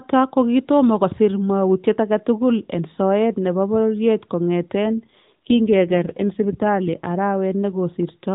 noton kokitomo kosiir mwawutyet agetukul en soyeet nebo bororyeet kon'eteen kingekeer en sipitalii araweet nikosirtoo